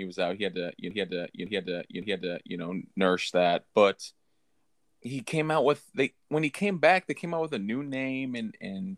was out. He had to, you know, nurse that. But he came out with they when he came back, they came out with a new name and and